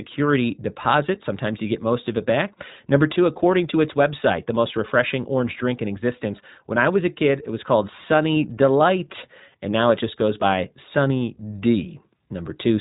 security deposit. Sometimes you get most of it back. Number two, according to its website, the most refreshing orange drink in existence. When I was a kid, it was called Sunny Delight, and now it just goes by Sunny D. Number two,